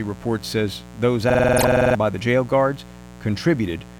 report says those by the jail guards contributed